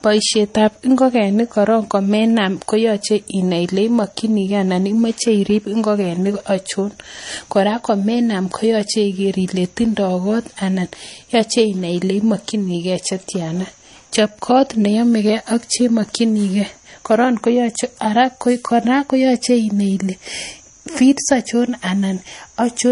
Boisietab ngokenik korong' komenam koyoche inai kole imokinige ana imoche irip ngokenik achon kora komenam koyoche igere tindo kot anan yoche inai ile imokinige che tyana. Chob kot neyo mege ak chemokinige kora koyoche inai ile feeds achon anan ochon